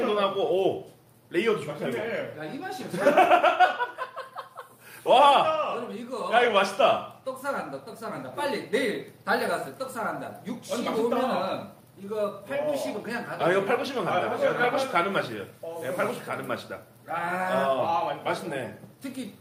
나고 오 레이어도 좋다. 이거. 야, 이 맛이 와! 여러분 이거 야 이거 맛있다. 떡상한다 떡상한다 빨리 내일 달려가세 떡상한다 65면은 이거 8, 90은 그냥 가도 아 이거 8, 90면 간다. 80, 8, 0 가는 맛이에요. 어, 예, 8, 90 가는 맛이다. 아, 어, 아, 아, 맛있네 특히